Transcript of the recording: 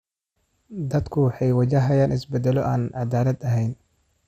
Dadku waxay wajahayaan isbedello aan cadaalad ahayn.